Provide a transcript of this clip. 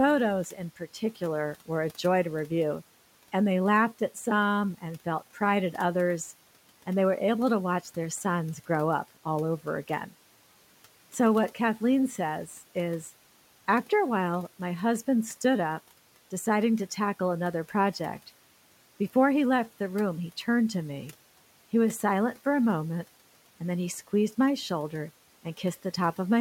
photos, in particular, were a joy to review, and they laughed at some and felt pride at others, and they were able to watch their sons grow up all over again. So, what Kathleen says is after a while, my husband stood up, deciding to tackle another project. Before he left the room, he turned to me. He was silent for a moment, and then he squeezed my shoulder and kissed the top of my